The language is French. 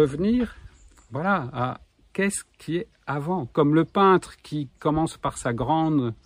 revenir, voilà, à, qu'est-ce qui est avant. Comme le peintre qui commence par sa grande